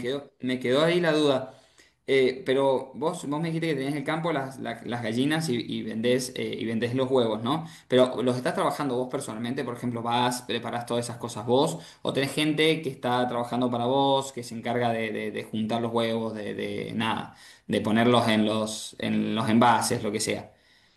quedó, me quedó ahí la duda? Eh, pero vos, vos me dijiste que tenés el campo, las, la- las gallinas y, y vendés, eh, y vendés los huevos, ¿no? Pero ¿los estás trabajando vos personalmente? Por ejemplo, ¿vas, preparás todas esas cosas vos? ¿O tenés gente que está trabajando para vos, que se encarga de, de- de juntar los huevos, de, de nada, de ponerlos en los, en los envases, lo que sea?